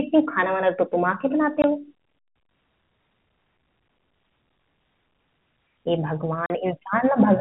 देखती हूँ खाना वाना तो तुम आके बनाते हो ये भगवान इंसान ना